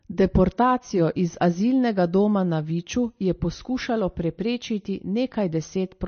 Deportacijo iz azilnega doma na Viču je poskušalo preprečiti nekaj deset